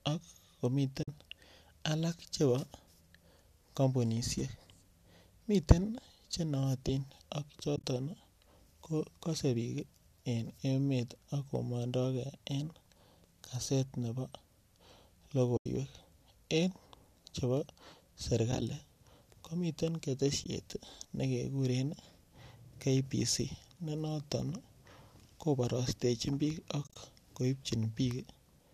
akomiten alak chebo kampunisiek miten chenooting ak choton kose biik en emet akomondoke en kaset nebo logoiwek en chebo serikali komiten ketesiet nekekuren KBC nenoton koborostechin biik ak koipchin biik